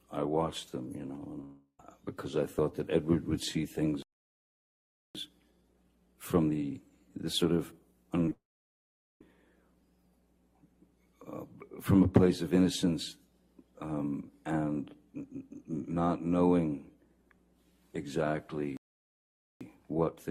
I watched them, you know, uh, because I thought that Edward would see things from the, the sort of, uh, from a place of innocence um, and not knowing exactly what things